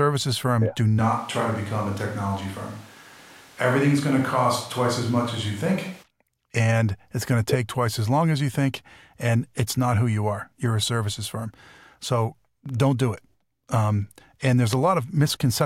services firm, yeah. do not try to become a technology firm. Everything is going to cost twice as much as you think, and it's going to take twice as long as you think, and it's not who you are. You're a services firm. So don't do it. Um, and there's a lot of misconceptions